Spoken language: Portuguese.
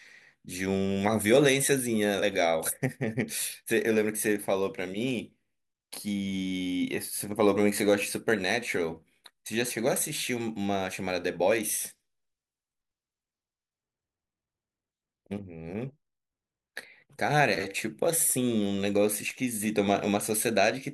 de uma violênciazinha legal. Você- Eu lembro que você falou pra mim que. Você falou pra mim que você gosta de Supernatural. Você já chegou a assistir uma chamada The Boys? Uhum. Cara, é tipo assim, um negócio esquisito. É Uma, uma sociedade que